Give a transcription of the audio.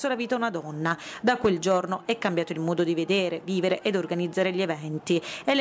la vita una donna. Da quel giorno è cambiato il modo di vedere, vivere ed organizzare gli eventi e le